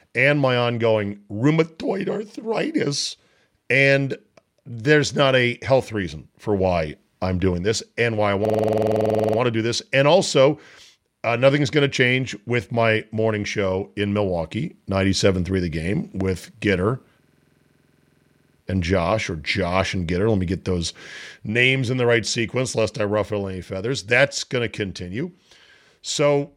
and my ongoing rheumatoid arthritis. And there's not a health reason for why I'm doing this and why I want to do this. And also, uh, nothing's going to change with my morning show in Milwaukee, 97.3 The Game with Gitter and Josh or Josh and Gitter. Let me get those names in the right sequence, lest I ruffle any feathers. That's going to continue. So,